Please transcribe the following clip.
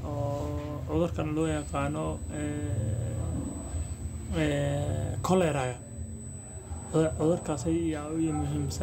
cudurka saf marka hore waxaa muhiim ah oo laga yaabo in ilkaha